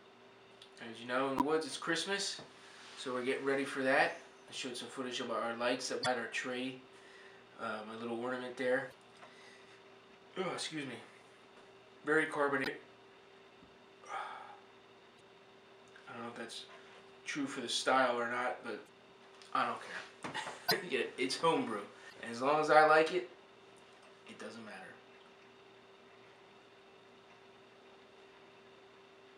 as you know, in woods, it's Christmas. So we're getting ready for that. I showed some footage of our lights that got, our tree, uh, my little ornament there. Oh, excuse me very carbonated. I don't know if that's true for the style or not, but I don't care. yeah, it's homebrew. And as long as I like it, it doesn't matter.